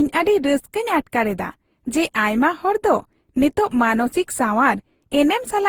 ᱟᱹᱰᱤ ᱨᱟᱹᱥᱠᱟᱹᱧ ᱟᱴᱠᱟᱨ ᱮᱫᱟ ᱡᱮ ᱟᱭᱢᱟ ᱦᱚᱲ ᱫᱚ ᱱᱮᱛᱚᱜ ᱢᱟᱱᱚᱥᱤᱠ ᱥᱟᱶᱟᱨ, ᱮᱱᱮᱢ ᱥᱟᱞᱟᱜ